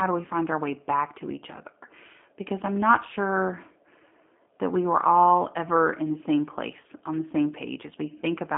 do we find our way back to each other? Because I'm not sure that we were all ever in the same place, on the same page, as we think about